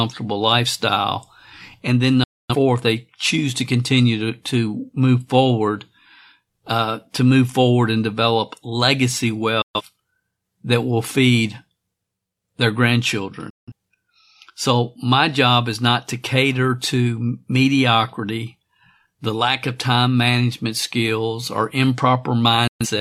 comfortable lifestyle. And then four, if they choose to continue to, to move forward, uh, to move forward and develop legacy wealth that will feed their grandchildren. So my job is not to cater to mediocrity, the lack of time management skills or improper mindsets